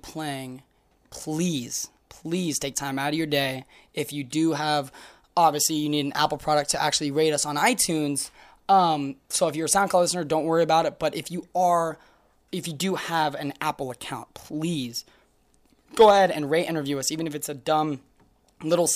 playing please please take time out of your day if you do have obviously you need an apple product to actually rate us on itunes um, so if you're a soundcloud listener don't worry about it but if you are if you do have an apple account please go ahead and rate and review us, even if it's a dumb little